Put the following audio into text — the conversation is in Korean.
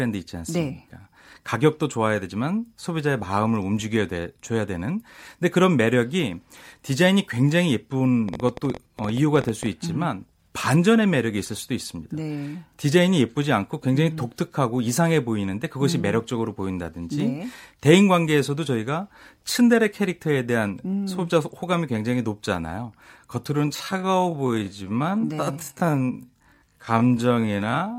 트렌드 있지 않습니까? 네. 가격도 좋아야 되지만 소비자의 마음을 움직여야 돼, 줘야 되는. 근데 그런 매력이 디자인이 굉장히 예쁜 것도 어, 이유가 될 수 있지만 음. 반전의 매력이 있을 수도 있습니다. 네. 디자인이 예쁘지 않고 굉장히 음. 독특하고 이상해 보이는데 그것이 음. 매력적으로 보인다든지 네. 대인 관계에서도 저희가 츤데레 캐릭터에 대한 음. 소비자 호감이 굉장히 높잖아요. 겉으로는 차가워 보이지만 네. 따뜻한 감정이나